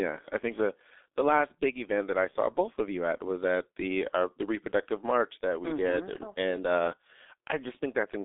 Yeah, I think the the last big event that I saw both of you at was at the uh, the reproductive march that we mm-hmm. did, oh. and uh, I just think that's